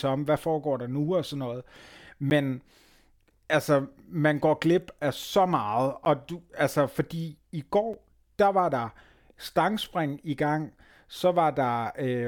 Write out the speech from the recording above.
om, hvad foregår der nu og sådan noget. Men altså, man går glip af så meget, og du, altså, fordi i går, der var der stangspring i gang, så var der øh,